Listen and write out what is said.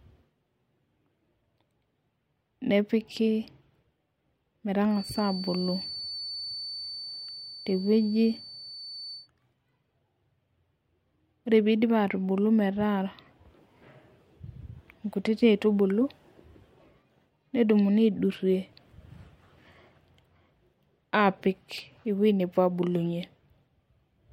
nepiki, metangasa aabulu te wueji, ore pee idipi aatubulu metaa nkutiti aitubulu. nedumuni aidurie aapik ewueji nepuo aabulunye.